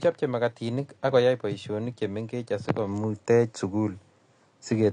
Kokichbe makatinik ak koyai boishonik che mengech asikomutech sukul